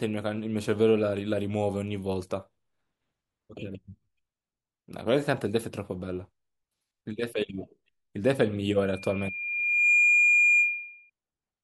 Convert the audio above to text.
il mio, can- il mio cervello la, ri- la rimuove ogni volta. Ok. No, quello che canta il DEF è troppo bello. Il DEF è il, il DEF è il migliore attualmente.